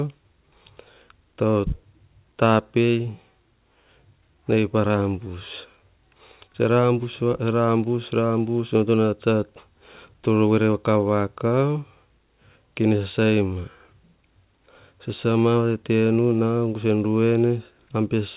tau a tapei nai pa rambus tsa rambus, tsa rambus, rambus onoto na toro were kav vakav, kene sasai ma. Sasa ma tete nu nau gusa en ruwene,